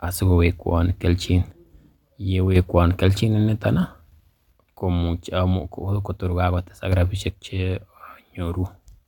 asikowekwon kelchin, ye wekwon kelchin inito komuche kotor ko kagotesak rabishek che anyoru.